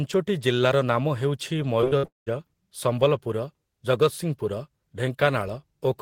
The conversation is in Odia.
ପାଞ୍ଚୋଟି ଜିଲ୍ଲାର ନାମ ହେଉଛି ମୟୂରଭଞ୍ଜ, ସମ୍ବଲପୁର, ଜଗତସିଂହପୁର, ଢ଼େଙ୍କାନାଳ ଓ